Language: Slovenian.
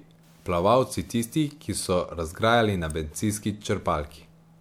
plavalci tisti, ki so razgrajali na bencinski črpalki.